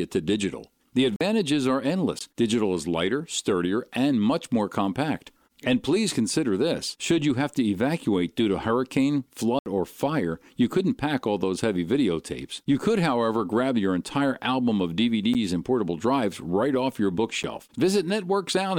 to digital. The advantages are endless. Digital is lighter, sturdier, and much more compact. And please consider this should you have to evacuate due to hurricane, flood, or fire, you couldn't pack all those heavy videotapes. You could, however, grab your entire album of DVDs and portable drives right off your bookshelf. Visit